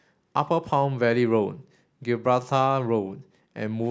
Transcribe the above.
Upper Palm Valley Road Gibraltar Road and